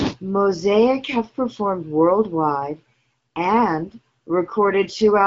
Mozaik have performed worldwide and recorded two